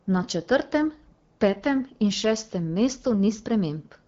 Na četrtem, petem in šestem mestu ni sprememb.